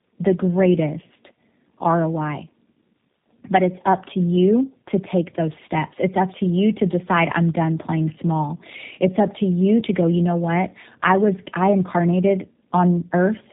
the greatest ROI. But it's up to you to take those steps. It's up to you to decide I'm done playing small. It's up to you to go, you know what? I was, I incarnated on earth